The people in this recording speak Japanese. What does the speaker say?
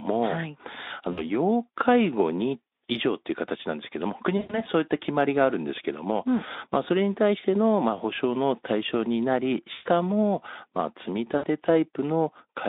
も、はい、あ要介護に以上という形なんですけども、国そういった決まりがあるんですけども、うん、まあ、それに対しての、まあ、保障の対象になり、しかも、まあ、積み立てタイプの介